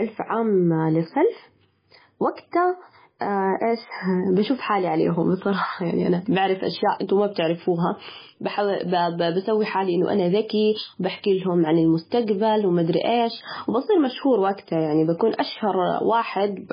عام للخلف، وجتها إيش؟ بشوف حالي عليهم الصراحة، يعني أنا بعرف أشياء أنتم ما بتعرفوها، بحا ب بسوي حالي إنه أنا ذكي، وبحكي لهم عن المستقبل وما أدري إيش، بصير مشهور وجتها، يعني أكون أشهر واحد